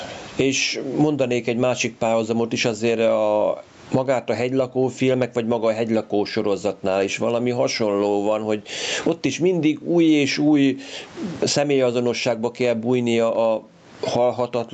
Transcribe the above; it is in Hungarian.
És mondanék egy másik párhuzamot is azért a magát a hegylakó filmek, vagy maga a hegylakó sorozatnál is valami hasonló van, hogy ott is mindig új és új személyazonosságba kell bújnia a halhatatlanoknak,